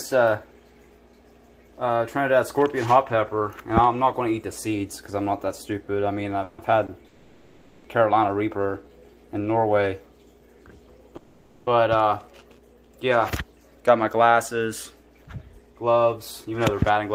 uh, uh, Trinidad Scorpion Hot Pepper, and I'm not going to eat the seeds because I'm not that stupid. I mean, I've had Carolina Reaper in Norway. But, uh, yeah, got my glasses, gloves, even though they're batting